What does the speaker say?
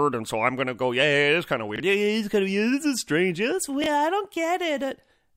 and so I'm gonna go yeah, yeah it is kind of weird, yeah, yeah it's kind of yeah, this is strange, yeah, weird, I don't get it,